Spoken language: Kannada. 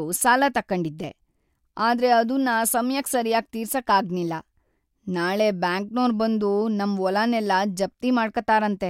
ಸಾಲ ತಕಂಡಿದ್ದೆ.. ಆದ್ರೆ ಅದುನ್ನ ಸಮಯಕ್‌ ಸರ್ಯಾಗ್‌ ತೀರ್ಸಕ್‌ ಆಗ್ನಿಲ್ಲ. ನಾಳೆ ಬ್ಯಾಂಕ್ನೋರ್ ಬಂದು ನಮ್ ವೊಲನೆಲ್ಲ ಜಪ್ತಿ ಮಾಡ್ಕತಾರಂತೆ.